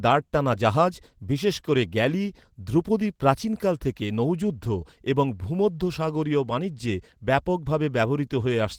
দাঁড় টানা জাহাজ, বিশেষ করে গ্যালি, ধ্রুপদী প্রাচীনকাল থেকে নৌ যুদ্ধ এবং ভূমধ্যসাগরীয় বাণিজ্যে ব্যাপকভাবে ব্যবহৃত হয়ে